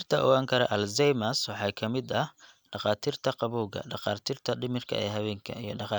ogaan kara Alzheimers waxaa ka mid ah takhaatiirta gabowga, dhakhaatiirta dhimirka ee haweenka, iyo